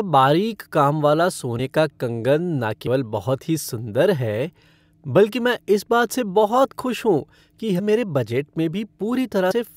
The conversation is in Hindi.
बारीक काम वाला सोने का कंगन न केवल बहुत ही सुंदर है, बल्कि मैं इस बात से बहुत खुश हूँ कि यह मेरे बजट में भी पूरी तरह से